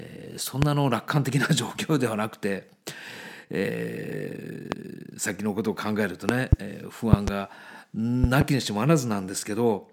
えー、そんなの楽観的な状況ではなくて、えー、先のことを考えるとね、えー、不安がなきにしもあらずなんですけど、